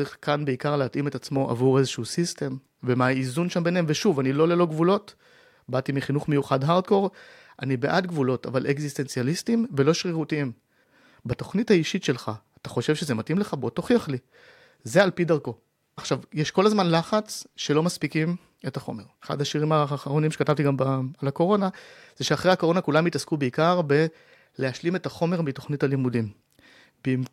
צריך כאן בעיקר להתאים את עצמו עבור איזשהו סיסטם, ומה האיזון שם ביניהם, ושוב, אני לא ללא גבולות, באתי מחינוך מיוחד הארדקור, אני בעד גבולות, אבל אקזיסטנציאליסטים ולא שרירותיים. בתוכנית האישית שלך, אתה חושב שזה מתאים לך? בוא תוכיח לי. זה על פי דרכו. עכשיו, יש כל הזמן לחץ שלא מספיקים את החומר. אחד השירים האחרונים שכתבתי גם ב- על הקורונה, זה שאחרי הקורונה כולם התעסקו בעיקר בלהשלים את החומר מתוכנית הלימודים.